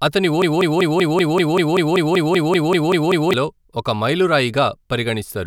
అతని ఆక్రమణలో ఒక మైలురాయిగా పరిగణిస్తారు.